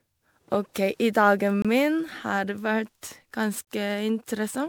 OK, i dagen min har vært ganske interessant.